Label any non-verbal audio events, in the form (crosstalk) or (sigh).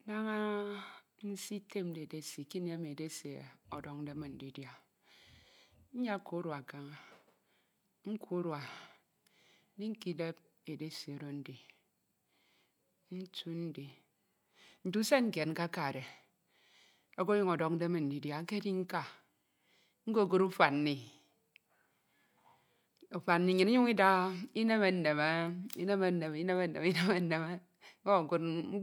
Naña nsitemde edesi kini emi edesi ọdọñde min ndidia. Nyeka udua, ndikidep edesi oro ndi, ntu ndi, nte usen kied nkekadde, nkekud ufan mi, ufan mmi nnyin inyuñ ida ineme nneme, ineme nneme, ineme ineme, (laughs) ineme nneme, ñkọ omokud mkpo